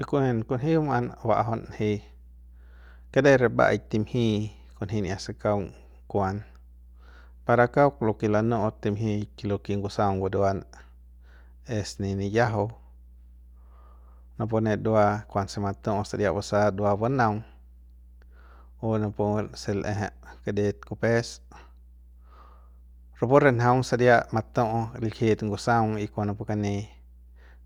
Kunji an kunji man baꞌajaun nji karer mbaꞌaik timjiꞌi kunjia se kaung kuan para kauk lo ke lanuꞌut timjik lo ke ngusaꞌung buruan es ne niyajau napune ndua kuanse matuꞌu saria basa ndua banaung o napuse lꞌejep karit kupes rapu re njaung saria matuꞌu liljit ngusaꞌung y kon napu kani